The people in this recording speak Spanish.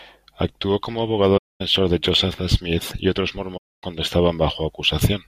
Actuó como abogado defensor de Joseph Smith y otros mormones cuando estaban bajo acusación.